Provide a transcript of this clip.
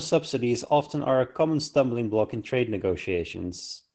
subsidies often are a common stumbling block in trade negotiations.